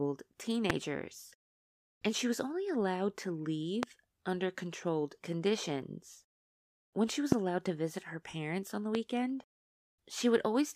teenagers, and she was only allowed to leave under controlled conditions. When she was allowed to visit her parents on the weekend, she would always